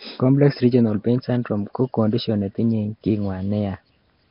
complex regional pain syndrome ko condition netinyei kingwan neyaa